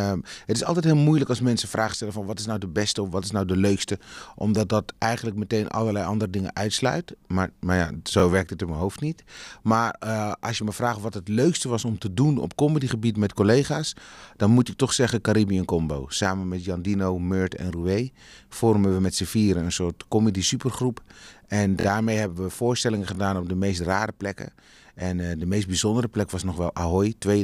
ehm, het is altijd heel moeilijk als mensen vragen stellen van wat is nou de beste of wat is nou de leukste. Omdat dat eigenlijk meteen allerlei andere dingen uitsluit. Maar, maar ja, zo werkt het in mijn hoofd niet. Maar eh, als je me vraagt wat het leukste was om te doen op comedygebied met collega's, dan moet ik toch zeggen Caribbean Combo. Samen met Jandino, Murt en Roué vormen we met z'n vieren een soort comedy supergroep. En daarmee hebben we voorstellingen gedaan op de meest rare plekken. En eh, de meest bijzondere plek was nog wel Ahoy, twee